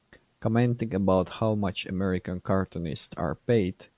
Commenting about how much American cartoonists are paid,